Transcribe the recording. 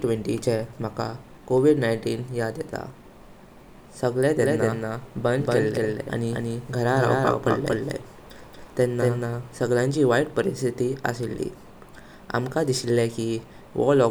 विशेंची माँका कोविड-उन्नेवीं याद येता। सांगले तेन्नां बांद केले आनी घरांत रावपाच पडलें। तेन्नां सगळ्यांशी वाईत परिस्थिती आशीली। आमका दिसिले की व्ह